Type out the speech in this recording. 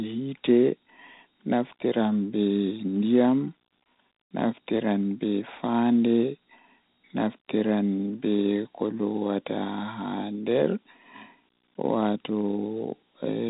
baleejum ngam kanjum do don voowa himbe masin nden to voowi ma lattan bana sobaajo ma on tokkan